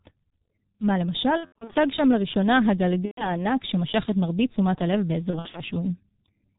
מה למשל? הוצג שם לראשונה הגלגל הענק שמשך את מרבית תשומת הלב באזור השעשועים.